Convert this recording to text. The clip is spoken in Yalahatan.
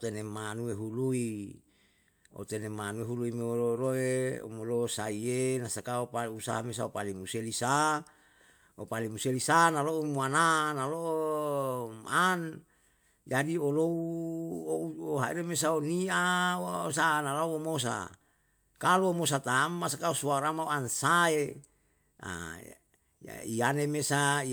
tene manuwe hului, otene manuwe hului me olo roe roe omolou saiye, nasa kau pali usaha me sau pali musiye lisa, au palimuye na lo'ou muwana, nalo'o uman. jadi olouou ahere sau niya, sa'a na lau omosa. kalu omosa tam asakau suara mo ansae? iyane mese iya